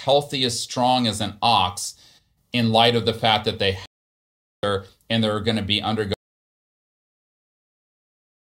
healthy, as strong as an ox in light of the fact that they have cancer and they're going to be undergoing